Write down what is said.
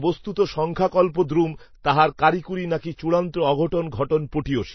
বস্তুত সংখ্যাকল্পদ্রুম তাহার কারিকূরি নাকি চূড়ান্ত অঘটন ঘটন পটীয়সী